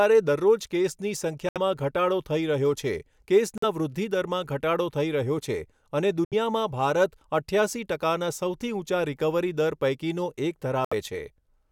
દરરોજ કેસની સંખ્યામાં ઘટાડો થઈ રહ્યો છે, કેસના વૃદ્ધિદરમાં ઘટાડો થઈ રહ્યો છે અને દુનિયામાં ભારત અઠ્યાસી ટકાના સૌથી ઊંચા રિકવરી દર પૈકીનો એક ધરાવે છે.